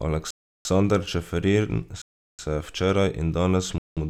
Aleksander Čeferin se je včeraj in danes